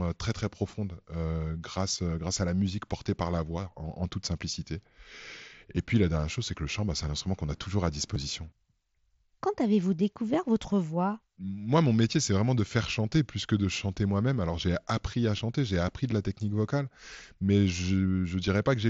très très profonde grâce grâce à la musique portée par la voix en, toute simplicité. Et puis la dernière chose, c'est que le chant, bah, c'est un instrument qu'on a toujours à disposition. Quand avez-vous découvert votre voix moi, mon métier, c'est vraiment de faire chanter plus que de chanter moi-même. Alors, j'ai appris à chanter, j'ai appris de la technique vocale, mais je, ne dirais pas que j'ai